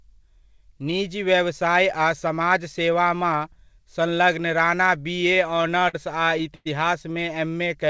निजी व्यवसाय आ समाजसेवामा संलग्न राणा बी.ए.ऑनर्स आ इतिहासमे एम.ए